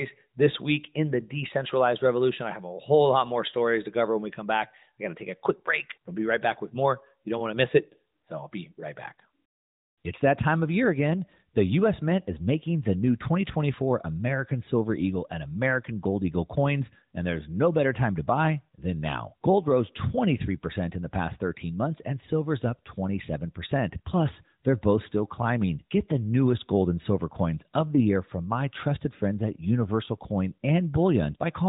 this week in the decentralized revolution. I have a whole lot more stories to cover when we come back. I got to take a quick break. I'll be right back with more. You don't want to miss it. So I'll be right back. It's that time of year again. The U.S. Mint is making the new 2024 American Silver Eagle and American Gold Eagle coins, and there's no better time to buy than now. Gold rose 23% in the past 13 months, and silver's up 27%. Plus, they're both still climbing. Get the newest gold and silver coins of the year from my trusted friends at Universal Coin and Bullion by